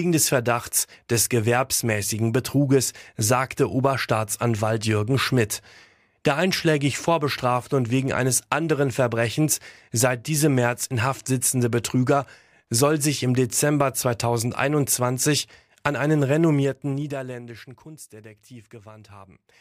des Verdachts des gewerbsmäßigen Betruges, sagte Oberstaatsanwalt Jürgen Schmidt der einschlägig vorbestraft und wegen eines anderen Verbrechens seit diesem März in Haft sitzende Betrüger soll sich im Dezember 2021 an einen renommierten niederländischen Kunstdetektiv gewandt haben.